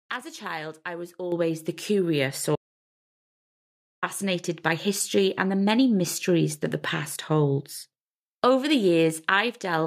As a child, I was always the curious sort, fascinated by history and the many mysteries that the past holds. Over the years, I've delved